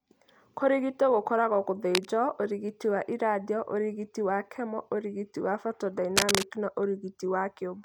Kũrigito gũkoragwo gũthinjo, ũrigiti wa ĩradiyo, ũrigiti wa chemo, ũrigiti photodynamic na ũrigiti wa kĩũmbe.